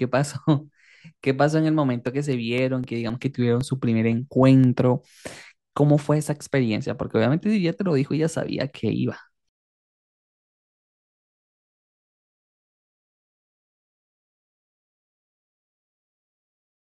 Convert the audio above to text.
qué pasó? ¿Qué pasó en el momento que se vieron, que digamos que tuvieron su primer encuentro? ¿Cómo fue esa experiencia? Porque obviamente si ya te lo dijo, ya sabía que iba.